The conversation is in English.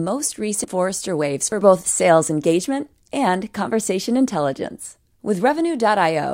most recent Forrester Waves for both sales engagement and conversation intelligence. With Revenue.io,